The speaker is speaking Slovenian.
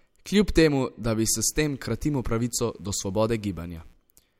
Kljub temu, da bi si s tem kratimo pravico do svobode gibanja?